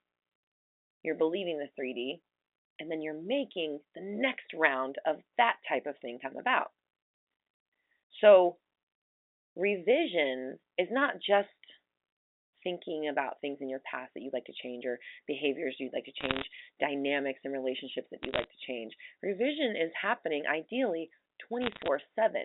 You're believing the 3D, and then you're making the next round of that type of thing come about. So, revision is not just thinking about things in your past that you'd like to change or behaviors you'd like to change, dynamics and relationships that you'd like to change. Revision is happening ideally 24 7